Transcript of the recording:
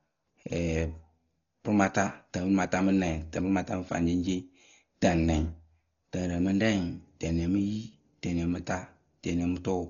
pǝrǝmata, tǝpǝrǝmata mɨ nɛŋ, tǝpǝrǝmata mɨ faŋceŋceŋ, tǝnɛŋ, tǝnɛŋ mɨ rɛŋ, tǝnɛŋ mɨ yi, tǝnɛŋ mɨ ta, tǝnɛŋ mɨ tʊʊ,